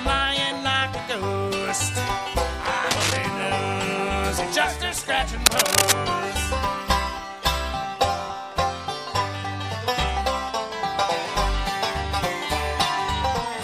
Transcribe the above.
lying like a ghost. I hope he knows it's just a scratch and pose.